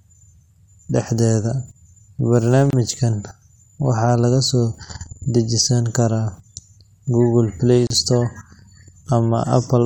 dhexdeeda. Barnaamijkan waxaa laga soo dejisan karaa Google Play Store ama Apple